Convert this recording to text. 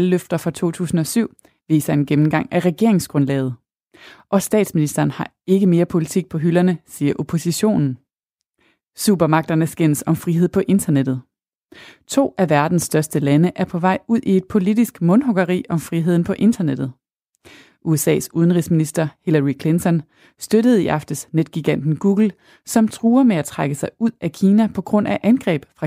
valgløfter fra 2007, viser en gennemgang af regeringsgrundlaget. Og statsministeren har ikke mere politik på hylderne, siger oppositionen. Supermagterne skændes om frihed på internettet. To af verdens største lande er på vej ud i et politisk mundhuggeri om friheden på internettet. USA's udenrigsminister Hillary Clinton støttede i aftes netgiganten Google, som truer med at trække sig ud af Kina på grund af angreb fra